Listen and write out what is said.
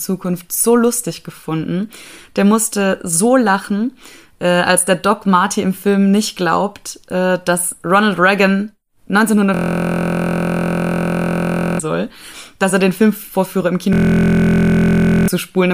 Zukunft so lustig gefunden. Der musste so lachen, äh, als der Doc Marty im Film nicht glaubt, äh, dass Ronald Reagan 1985 soll, dass er den Filmvorführer im Kino zurückzuspulen,